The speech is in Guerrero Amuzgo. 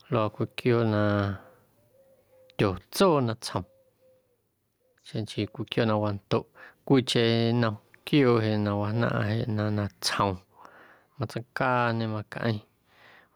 luaa cwii quiooꞌ na tyotsoo natsjom xeⁿ nchii cwii quiooꞌ na wandoꞌ, cwiicheⁿ nnom quiooꞌ jeꞌ na wajnaⁿꞌa jeꞌ na natsjom matseicaañe, macꞌeⁿ